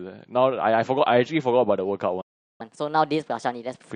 now I I forgot I actually forgot about the workout one so now this plus Shan Ee that's